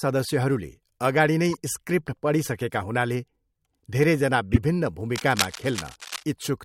सदस्यहरूले अगाडि नै स्क्रिप्ट पढिसकेका हुनाले धेरैजना विभिन्न भूमिकामा खेल्न इच्छुक